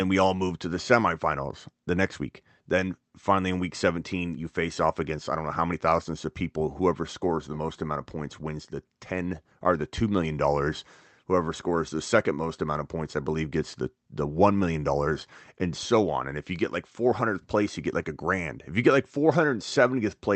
we all move to the semifinals the next week then finally in week 17, you face off against I don't know how many thousands of people. Whoever scores the most amount of points wins the 10 or the 2 million dollars. Whoever scores the second most amount of points, I believe, gets the, the $1 million and so on. And if you get like 400th place, you get like a grand. If you get like 470th